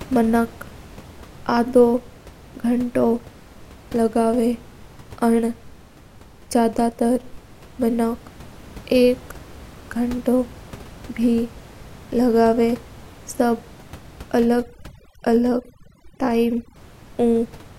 अदो गंटो लगाव और जयदा तर माक एक गाणो बे लगाव टायर